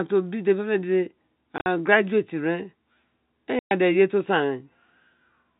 tiwon bí dédé aghan graduate tí rēn igháàn ẹye to san ren